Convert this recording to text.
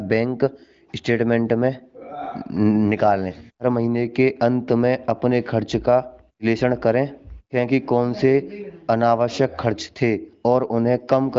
Bank statement में निकाल लें। हर महीने के अंत में अपने खर्च का विश्लेषण करें यह है कि कौन से अनावश्यक खर्च थे और उन्हें कम